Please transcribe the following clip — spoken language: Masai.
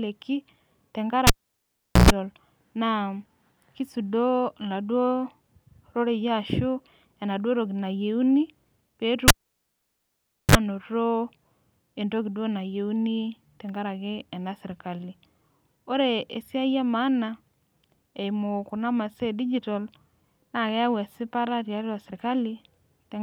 teleleki. tenkarakj digital naa kisudoo oladuoo rorrei ashu enaduoo toki nayieuni, pee aanoto entoki duo nayieuni tenkaraki ena sirkali. ore esiai emaana eimu Kuna masaa e digital naa keyau esipata tiatua sirkali